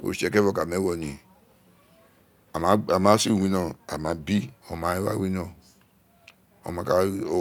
oritse kerenfo ka da mi ewo ni a ma sin wi no a ma bi oma we wa wino oma ka la o